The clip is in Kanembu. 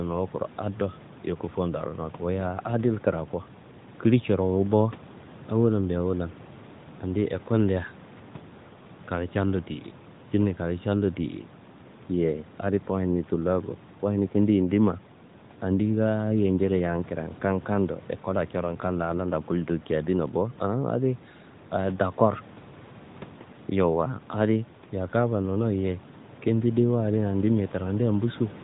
nowokuro, ado yuku fuwudan daako, wuyia adin krako ngili coron wu bowo. Awollan be awollan, andiyi ekolndea kalewo callo diyei njinne kalewo callo diyei. Yeyi adi poyin tullo ko, poyin kin’yindima andi ngaayo jiri ya- n kira n kan kando ekollan coron lala ndoku jadina bo, aa adi a dakor. Yowuwa, yaka fannona, kindewuwa adi andi metrándea busu